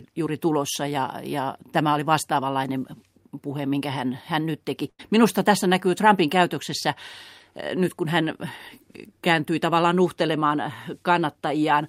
juuri tulossa ja, ja tämä oli vastaavanlainen puhe, minkä hän, hän nyt teki. Minusta tässä näkyy Trumpin käytöksessä nyt kun hän kääntyi tavallaan nuhtelemaan kannattajiaan,